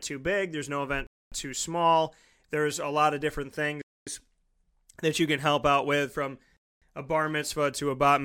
too big, there's no event too small. There's a lot of different things that you can help out with from a bar mitzvah to a bat